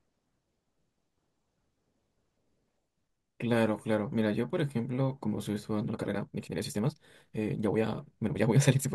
Claro, claro. Mira, yo por ejemplo, como estoy estudiando la carrera de Ingeniería de Sistemas, eh, ya voy a, bueno, pues ya voy a salir, se podría